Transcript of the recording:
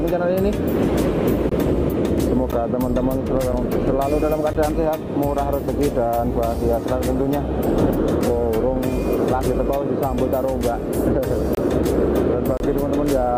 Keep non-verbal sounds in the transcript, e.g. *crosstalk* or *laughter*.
channel ini semoga teman-teman selalu, dalam keadaan sehat murah rezeki dan bahagia selalu tentunya burung lagi tekol disambut taruh enggak *laughs* dan bagi teman-teman